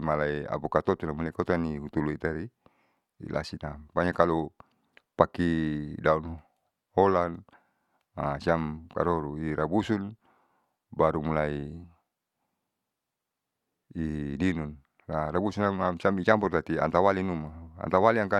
apukat totoale hutului itari ilasinam. Pokonya kalo pake daun olan siam karoro. Uirabusun baru mulai ininun harabusunam campur tati anwalinuma, antawalikan